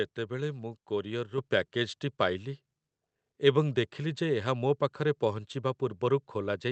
ଯେତେବେଳେ ମୁଁ କୋରିଅର୍‌ରୁ ପ୍ୟାକେଜ୍ଟି ପାଇଲି ଏବଂ ଦେଖିଲି ଯେ ଏହା ମୋ ପାଖରେ ପହଞ୍ଚିବା ପୂର୍ବରୁ ଖୋଲାଯାଇ